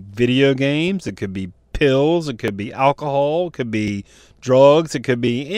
video games it could be pills it could be alcohol it could be drugs it could be